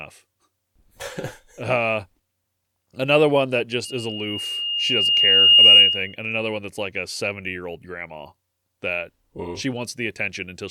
enough. uh, another one that just is aloof. She doesn't care about anything, and another one that's like a seventy-year-old grandma that Ooh. she wants the attention until